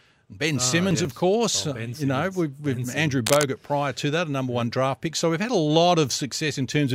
Ben oh, Simmons, yes. of course. Oh, uh, ben Simmons. You know, we've, we've Andrew Bogut prior to that, a number one draft pick. So we've had a lot of success in terms